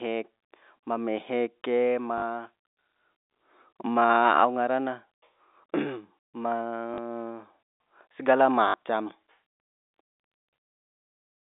ma mehe ke ma ma au ngara na ma segala macam